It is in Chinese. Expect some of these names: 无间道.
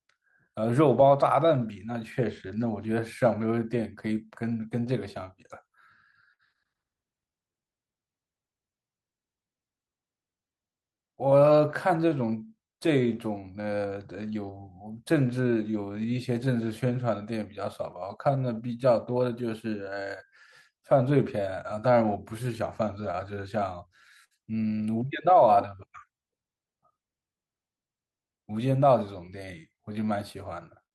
呃呃肉包炸弹比，那确实，那我觉得世上没有电影可以跟跟这个相比了。我看这种这种的的有政治有一些政治宣传的电影比较少吧，我看的比较多的就是呃犯罪片啊，当然我不是小犯罪啊，就是像嗯《无间道》啊，对吧？《无间道》这种电影我就蛮喜欢的，